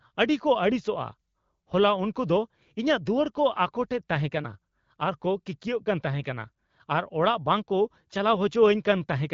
ᱟᱹᱰᱤ ᱠᱚ ᱟᱹᱲᱤᱥᱚᱜᱼᱟ ᱾ ᱦᱚᱞᱟ ᱩᱝᱠᱩ ᱫᱚ ᱤᱧᱟᱹᱜ ᱫᱩᱣᱟᱹᱨ ᱠᱚ ᱟᱠᱳᱴ ᱮᱫ ᱛᱟᱦᱮᱸ ᱠᱟᱱᱟ ᱟᱨ ᱠᱚ ᱠᱤᱠᱭᱟᱹᱜ ᱠᱟᱱ ᱛᱟᱦᱮᱸᱠᱟᱱᱟ, ᱟᱨ ᱚᱲᱟᱜ ᱵᱟᱝ ᱠᱩ ᱪᱟᱞᱟᱣ ᱚᱪᱚ ᱟᱧ ᱠᱟᱱ ᱛᱟᱦᱮᱸ